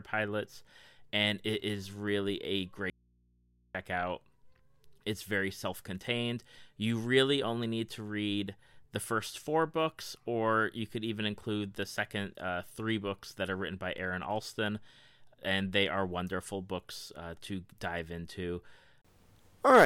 pilots, and it is really a great check out. It's very self-contained. You really only need to read the first four books, or you could even include the second uh, three books that are written by Aaron Allston and they are wonderful books uh, to dive into. All